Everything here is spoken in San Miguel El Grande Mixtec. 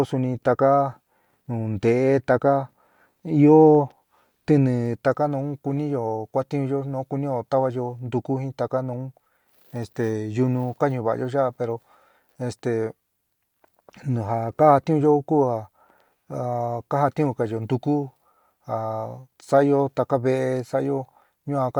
suni taka nunte'é taka ɨó tini taka nu´un kuniyo kuatiunyo nu kunio tavayo ntúku jin taka nun este yunu ka ñuva'ayo yaá pero esté naja kajatiunyo ku a kajatiungayo ntuku a sa'ayo taka ve'é sa'ayo yuan ka